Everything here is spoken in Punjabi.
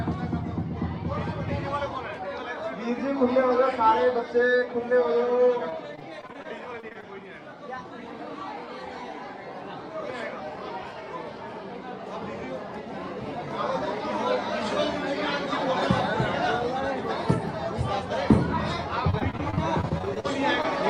ਵੀਰ ਜੀ ਖੁੱਲੇ ਹੋ ਸਾਰੇ ਬੱਚੇ ਖੁੱਲੇ ਹੋ ਜਾਓ